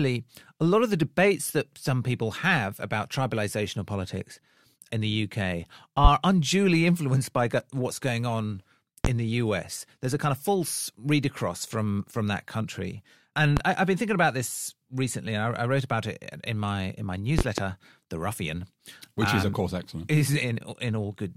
a lot of the debates that some people have about tribalization of politics in the UK are unduly influenced by what's going on in the US. There's a kind of false read across from, from that country. And I, have been thinking about this recently, and I, I, wrote about it in my in my newsletter, The Ruffian, which um, is of um, course excellent. Is in in all good